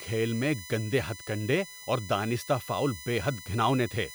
کھیل میں گندے ہتھکنڈے اور دانستہ فاؤل بے حد گھناونے تھے۔